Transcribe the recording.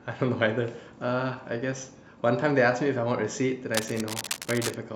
I have no idea uh I guess one time they ask me if I want receipt then I say no very difficult